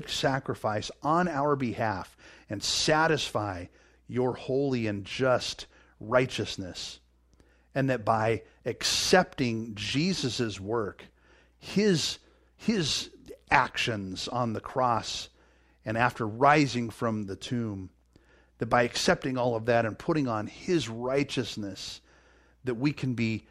sacrifice on our behalf and satisfy your holy and just righteousness. And that by accepting Jesus' work, his, his actions on the cross, and after rising from the tomb, that by accepting all of that and putting on his righteousness that we can be